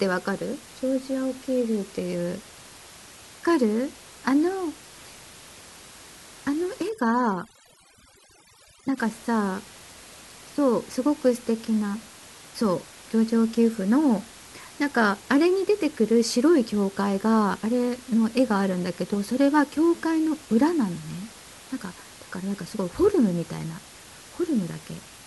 わかるジョージア・オキーフっていうかるあの、あの絵が、なんかさ、そう、すごく素敵な、そう、上場給付の、なんか、あれに出てくる白い教会が、あれの絵があるんだけど、それは教会の裏なのね。なんか、だからなんかすごいフォルムみたいな、フォルムだけ。